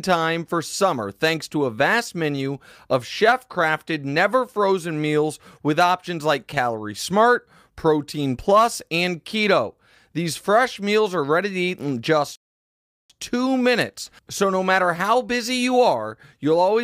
time for summer, thanks to a vast menu of chef crafted, never frozen meals with options like Calorie Smart, Protein Plus, and Keto. These fresh meals are ready to eat in just two minutes. So, no matter how busy you are, you'll always